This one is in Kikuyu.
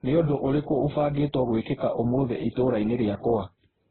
Nĩ ũndũ ũrĩkũ ũbangĩtwo gwĩkĩka ũmũthĩ itũũra-inĩ rĩakwa